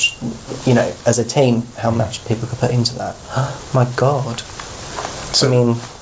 you know, as a team, how much people could put into that. my God. So, I mean,